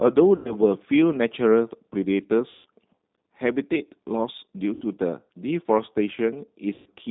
although were few naturals predators habitat loss due to deforestation is key